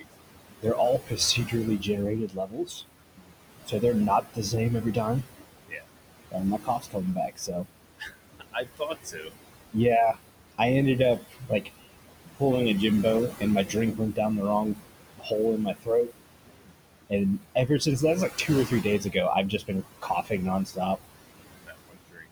eggs. They're all procedurally generated levels, mm-hmm. so they're not the same every time. Yeah. Darn, my cough's coming back, so. I thought so. Yeah, I ended up like pulling a Jimbo, and my drink went down the wrong hole in my throat. Mm. And ever since that's like two or three days ago, I've just been coughing nonstop from that one drink.